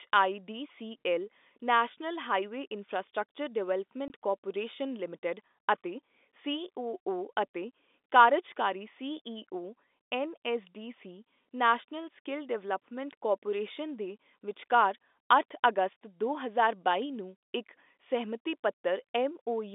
NHIDCL National Highway Infrastructure Development Corporation Limited ਅਤੇ COO ਅਤੇ ਕਾਰਜਕਾਰੀ CEO, NSDC National Skill Development Corporation ਦੇ ਵਿਚਕਾਰ ਅੱਠ ਅਗਸਤ ਦੋ ਹਜ਼ਾਰ ਬਾਈ ਨੂੰ ਇੱਕ ਸਹਿਮਤੀ ਪੱਤਰ ਐੱਮਓਯੂ